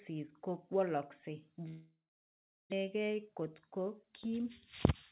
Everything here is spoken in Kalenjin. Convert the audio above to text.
ko walakse tiyekeey kot ko kiim.